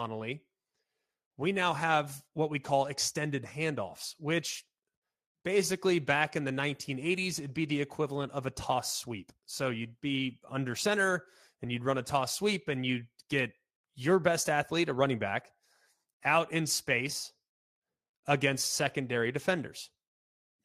we now have what we call extended handoffs, which basically back in the 1980s it'd be the equivalent of a toss sweep so you'd be under center and you'd run a toss sweep and you'd get your best athlete a running back out in space against secondary defenders